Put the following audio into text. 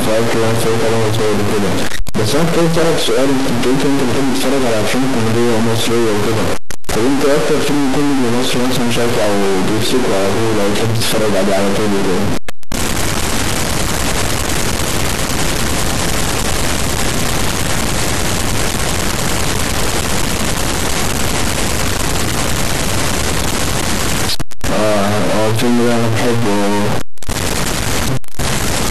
فاكر انا اتفرجت عليه وانا صغير وكده بس انا كنت عايز اسالك سؤال انت كنت قلت ان انت بتحب تتفرج على افلام كوميديه ومصريه وكده طب انت ايه اكتر فيلم كوميدي مصري مثلا شايفه او بتفتكره على طول او تحب تتفرج عليه على طول وكده اه اه الفيلم ده انا بحبه اه